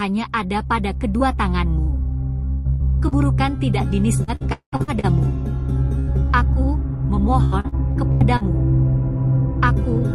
hanya ada pada kedua tanganmu keburukan tidak dinisbatkan kepadamu. Aku memohon kepadamu. Aku